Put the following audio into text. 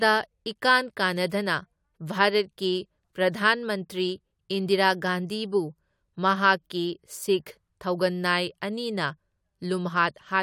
ꯏꯀꯥꯟ ꯀꯥꯟꯅꯗꯅ, ꯚꯥꯔꯠꯀꯤ ꯄ꯭ꯔꯙꯥꯟ ꯃꯟꯇ꯭ꯔꯤ ꯏꯟꯗꯤꯔꯥ ꯒꯥꯟꯙꯤꯕꯨ ꯃꯍꯥꯛꯀꯤ ꯁꯤꯈ ꯊꯧꯒꯟꯅꯥꯏ ꯑꯅꯤꯅ ꯂꯨꯝꯍꯥꯠ